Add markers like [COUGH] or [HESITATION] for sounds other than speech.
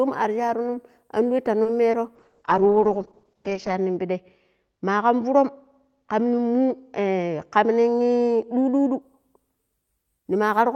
toom ar sharrum. andoi ta numeroar ar yu wurukum ta ishani nin piɗai ma kam furom kamnin moo [HESITATION] kamnin in dudodo nima kargo